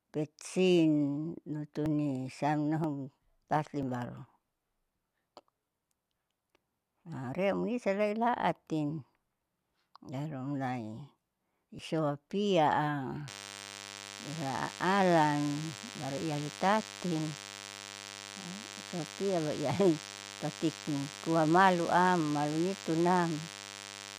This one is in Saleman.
petsin lutunu sam nohun tati baru area munisa leilaatin yaharuma mulai isohapia a ila alan baru iyali tatin sopiya baru ihale tati kuah maluam malunitunam.